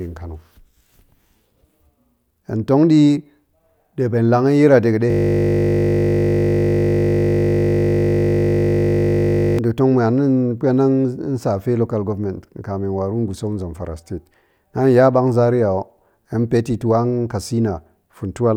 ɗi nkano. hen tong ɗi dip hen lang tong yir i a de ɗe ga̱ tong ma̱an na̱ pa̱anang nsafe local goverment kanin hen waruu ngusau, zamfara state, na hen ya a ɓak nzaria ho, hen pet i wa nkatsina, funtuwa